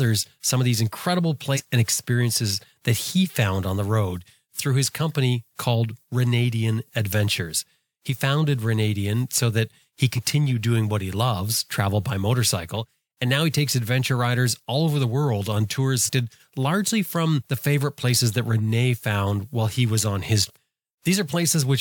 others some of these incredible places and experiences that he found on the road through his company called Renadian Adventures. He founded Renadian so that he could continue doing what he loves, travel by motorcycle, and now he takes adventure riders all over the world on tours selected largely from the favorite places that Rene found while he was on his These are places which